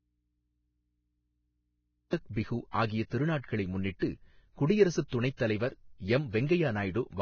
பாஹக் பிஹு ஆகிய திருநாட்களை முன்னிட்டு குடியரசுத் துணைத் தலைவர் எம் வெங்கய்யா நாயுடு